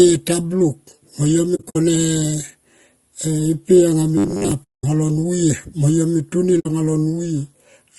e tabluk mo yo me kone e pe anga me mnap aunga lo nuya mo yo me tunil aunga lo nuye.